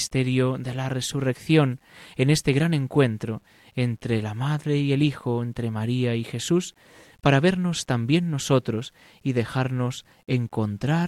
misterio de la resurrección, en este gran encuentro entre la Madre y el Hijo, entre María y Jesús, para vernos también nosotros y dejarnos encontrar,